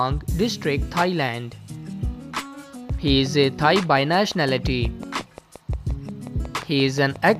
district, Thailand. He is a Thai by nationality. He is an